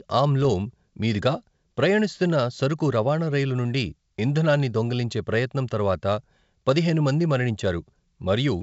అంలొం మీదుగా ప్రయాణిస్తున్న సరుకు రవాణా రైలు నుండి ఇంధనాన్ని దొంగిలించే ప్రయత్నం తర్వాత పదిహేను మంది మరణించారు మరియు